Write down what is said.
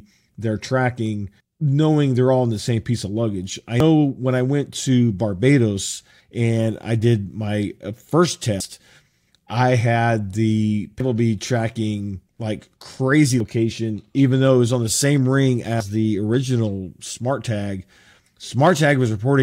they're tracking, knowing they're all in the same piece of luggage. I know when I went to Barbados and I did my uh, first test, I had the Pebble Bee tracking like crazy location, even though it was on the same ring as the original smart tag. Smart tag was reporting